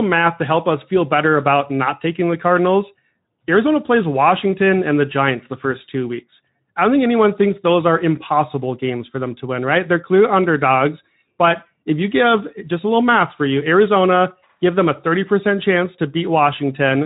math to help us feel better about not taking the Cardinals. Arizona plays Washington and the Giants the first two weeks. I don't think anyone thinks those are impossible games for them to win, right? They're clear underdogs, but if you give just a little math for you, Arizona, give them a 30% chance to beat Washington.